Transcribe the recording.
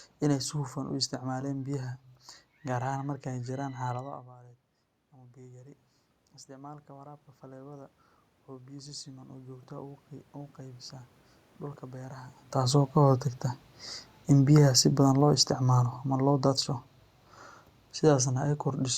inay si hufan u isticmaalaan biyaha, gaar ahaan marka ay jiraan xaalado abaareed ama biyo yari. Isticmaalka warabka falebada wuxuu biyo si siman oo joogto ah ugu qeybisaa dhulka beeraha, taasoo ka hortagta in biyaha si badan loo isticmaalo ama loo daadsho, sidaasna ay kordhiso